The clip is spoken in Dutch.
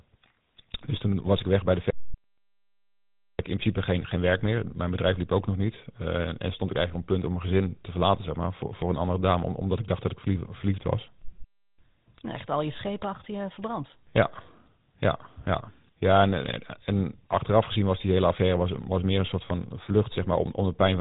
Dus toen was ik weg bij Defensie ik in principe geen, geen werk meer. Mijn bedrijf liep ook nog niet. Eh, en stond ik eigenlijk op een punt om mijn gezin te verlaten, zeg maar, voor, voor een andere dame, omdat ik dacht dat ik verliefd, was. Nou, echt al je schepen achter je verbrand. Ja, ja, ja. Ja, en, achteraf gezien was die hele affaire was, was meer een soort van vlucht, zeg maar, om, om de pijn van